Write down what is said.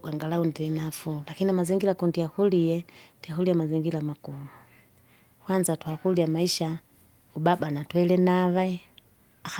angalau ndrinafuu, lakini amazingira kundiakulie, ndikakulie amazingira magumu. Kwanza twakurya amaisha, ubaba natwilinave,